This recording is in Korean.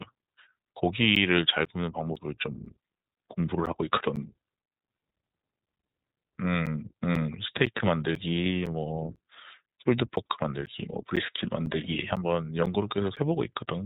고기를 잘 굽는 방법을 좀 공부를 하고 있거든. 음, 음. 스테이크 만들기, 뭐, 풀드 포크 만들기, 뭐, 브리스킷 만들기 한번 연구를 계속 해보고 있거든.